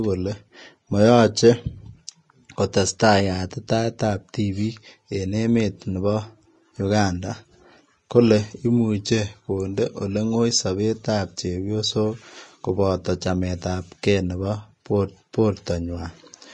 kole mayachei kotesetai yatitaet ab tibiik en emeet nebo []Uganda[] kole imuche konde olengoi sabeet ab chepyosook kobataa chameet ab gei borta nywaany